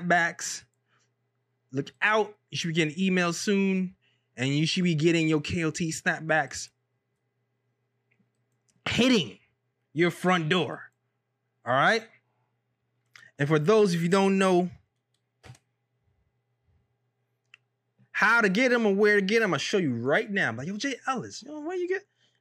snapbacks, Look out. You should be getting emails soon. And you should be getting your KOT snapbacks hitting your front door. All right. And for those if you don't know how to get them or where to get them, I'll show you right now. I'm like, yo, Jay Ellis, yo, where you get,